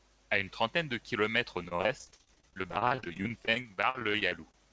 À une trentaine de kilomètres au nord-est, le barrage de Yunfeng barre le Yalou.